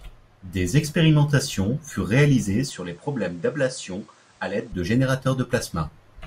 Des expérimentations furent réalisées sur les problèmes d'ablation à l'aide de générateurs de plasma.